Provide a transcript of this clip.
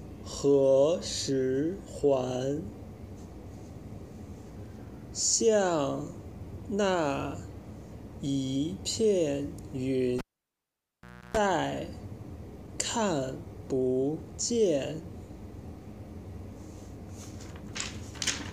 何时还？像那一片云，在看不见。